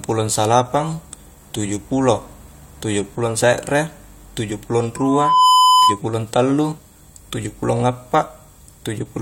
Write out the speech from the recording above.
pulong salapang tuju pulo tuju pulong se're, tuju pulong rua, tuju pulong tallu, tuju pulong appa tuju